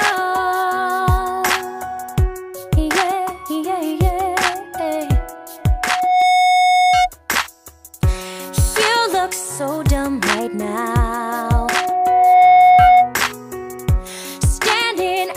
ah. yeah, yeah, yeah. You look so